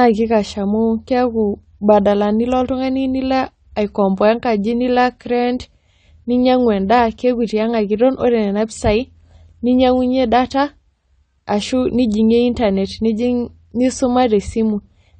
naa kikash amu keeku badala nilo aikompoa enkaji nilak rent ninyiangu endaa keeku tiag ake Eton ore Nona pisai nainyiangunye data ashu nijingie internet nisuma tesimu kake